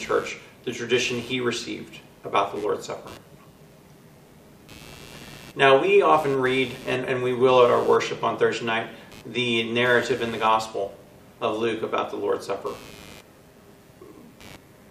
church the tradition he received about the Lord's Supper. Now, we often read, and, and we will at our worship on Thursday night, the narrative in the Gospel of Luke about the Lord's Supper.